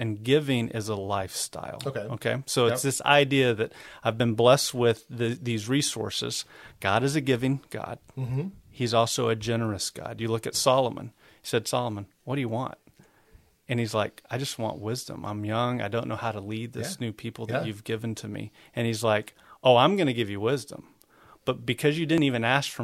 and giving is a lifestyle. Okay. Okay. So yep. it's this idea that I've been blessed with the, these resources. God is a giving God. Mm-hmm. He's also a generous God. You look at Solomon. He said, Solomon, what do you want? And he's like, I just want wisdom. I'm young. I don't know how to lead this yeah. new people that yeah. you've given to me. And he's like, Oh, I'm going to give you wisdom but because you didn't even ask for